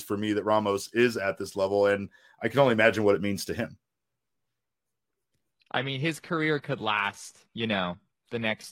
for me that Ramos is at this level, and I can only imagine what it means to him. I mean, his career could last, you know, the next